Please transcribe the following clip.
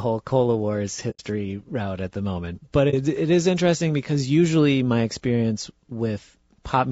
whole cola wars history route at the moment, but it it is interesting because usually my experience with pop